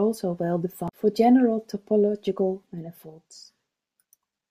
also well defined for general topological manifolds.